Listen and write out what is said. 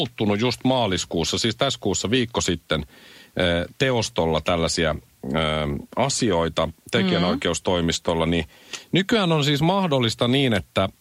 muuttunut just maaliskuussa, siis tässä kuussa viikko sitten, teostolla tällaisia asioita tekijänoikeustoimistolla. Mm. Niin nykyään on siis mahdollista niin, että